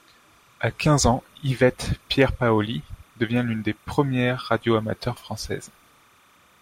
A quinze ans, Yvette Pierpaoli devient l'une des premières radio-amateurs françaises.